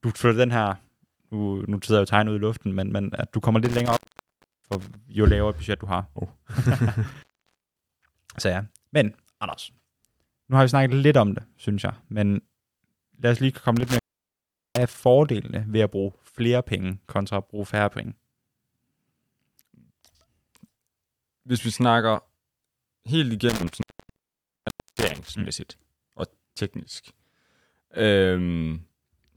du flytter den her, nu, nu sidder jeg jo tegnet ud i luften, men, men at du kommer lidt jo lavere budget du har. Oh. så ja, men Anders, nu har vi snakket lidt om det, synes jeg, men lad os lige komme fordelene ved at bruge flere penge kontra at bruge færre penge? Hvis vi snakker helt igennem annonceringsmæssigt mm. og teknisk. Øhm,